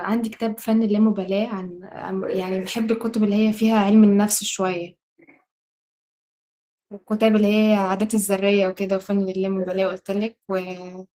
عندي كتاب فن اللامبالاة عن عن- يعني بحب الكتب اللي هي فيها علم النفس شوية والكتاب اللي هي عادات الذرية وكده وفن اللامبالاة قلت لك و...